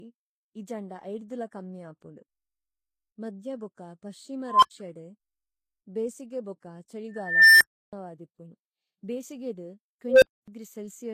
ഇജന്ദ ഐര്ദുല കമ്മി അപുനു। മദ്ദ്യ ബോക പസ്ഛിമ രുസ്സിഅദു ബേസിഗേ ബോക ഛലിഗല വധി ഇപുനു। ഭേസിഗേ ദു ദേഗ്രീ ചേല്സിഉസ്